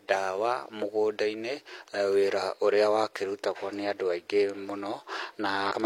dawa mũgũnda-inĩ, wĩra ũrĩa wakĩrutagwo nĩ andũ aingĩ mũno, na